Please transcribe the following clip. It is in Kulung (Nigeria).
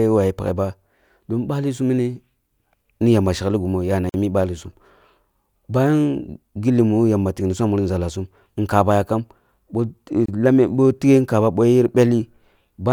wawi pegheba don bali sum mini ni yamba shekli gimi ya mi balisum. Bayam gilli mi yamba tikni ah muri nz’alahsum, nkaba yakam boh lame boh tighe boh lamug boh yer belli, ban